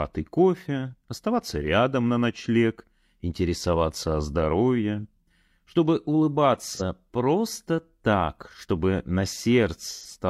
кофе, оставаться рядом на ночлег, интересоваться о здоровье, чтобы улыбаться просто так, чтобы на сердце стало